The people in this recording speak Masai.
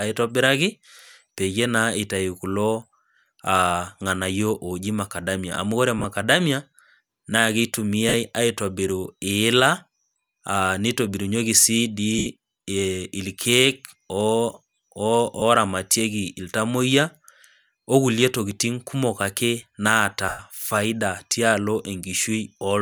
aitobiraki, peyie naa eitayu kulo ng'anayo na oji Makadamia, amu ore olmakadamia naa keitumiai aitobiru iila, neitobirunyeki sii dii ilkeek, oramatieki iltamwoiya, o kulie tokitin kumok ake naata faida tialo enkishui oo